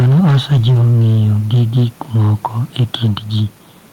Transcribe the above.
Mano osejiwo ng�iyo gik moko e kind ji